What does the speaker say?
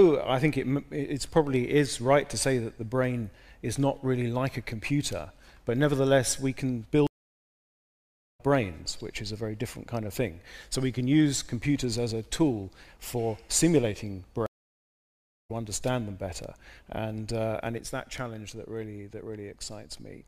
So I think it, its probably is right to say that the brain is not really like a computer, but nevertheless we can build brains, which is a very different kind of thing. So we can use computers as a tool for simulating brains to understand them better, and uh, and it's that challenge that really that really excites me.